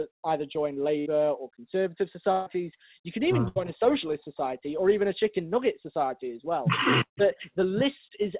either join Labour or Conservative societies. You can even hmm. join a socialist society or even a chicken nugget society as well. But the list is